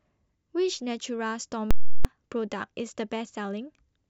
Which Natura Stoma Product IS The Best Selling